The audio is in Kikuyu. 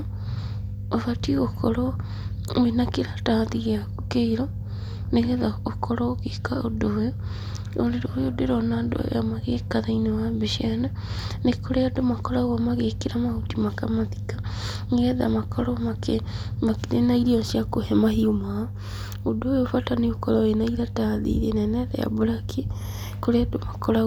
ũbatiĩ gũkorwo mwĩna kĩratathi gĩaku kĩirũ, nĩgetha ũkorwo ũgĩĩka ũndũ ũyũ, ũndũ ũyũ ndĩrona andũ aya magĩka thĩinĩ wa mbica ĩno, nĩ kũrĩa andũ makoragwo magĩĩkĩra mahuti makamathika, nĩgetha makorwo makĩ makĩrĩ na irio cia kũhee mahiũ mao, ũndũ ũyũ ũbata nĩ ũkorwo wĩna iratathi inene rĩa mburaki, kũrĩa andũ makoragwo